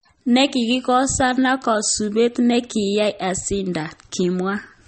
Nekikikosoan ko kasupet nekiyai asindan",.mimwa